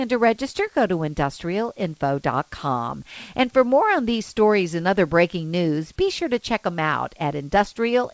and to register, go to industrialinfo.com. And for more on these stories and other breaking news, be sure to check them out at